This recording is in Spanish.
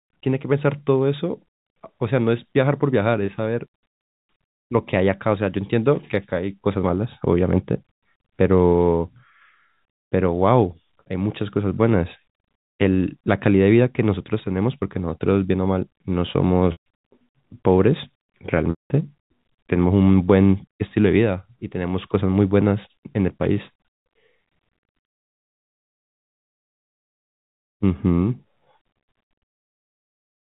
tiene que pensar todo eso. O sea, no es viajar por viajar, es saber lo que hay acá. O sea, yo entiendo que acá hay cosas malas, obviamente, pero, pero wow, hay muchas cosas buenas. el, la calidad de vida que nosotros tenemos, porque nosotros, bien o mal, no somos pobres realmente. Tenemos un buen estilo de vida y tenemos cosas muy buenas en el país. Ujú.